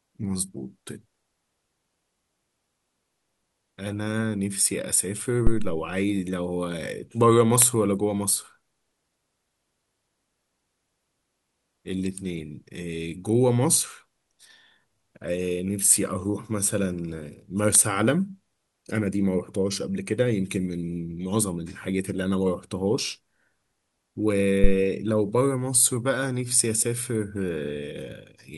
مظبوط انا نفسي اسافر لو عايز لو بره مصر ولا جوه مصر الاتنين إيه، جوه مصر إيه، نفسي اروح مثلا مرسى علم انا دي ما رحتهاش قبل كده يمكن من معظم الحاجات اللي انا ما رحتهاش ولو بره مصر بقى نفسي اسافر آه،